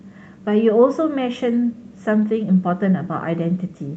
but you also mentioned something important about identity